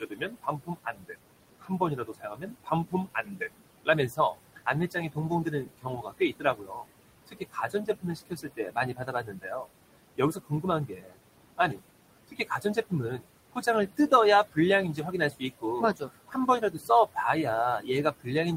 뜯으면 반품 안 됨. 한 번이라도 사용하면 반품 안 됨. 라면서 안내장이 동봉되는 경우가 꽤 있더라고요. 특히 가전제품을 시켰을 때 많이 받아봤는데요. 여기서 궁금한 게, 아니, 특히 가전제품은 포장을 뜯어야 불량인지 확인할 수 있고 맞아. 한 번이라도 써봐야 얘가 불량인지